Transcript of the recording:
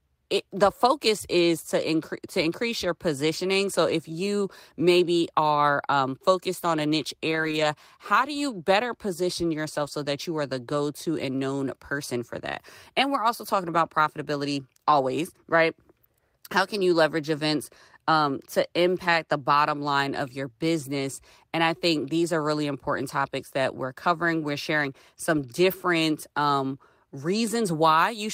it, the focus is to incre- to increase your positioning. So if you maybe are um, focused on a niche area, how do you better position yourself so that you are the go to and known person for that? And we're also talking about profitability always, right? How can you leverage events um, to impact the bottom line of your business. And I think these are really important topics that we're covering. We're sharing some different um, reasons why you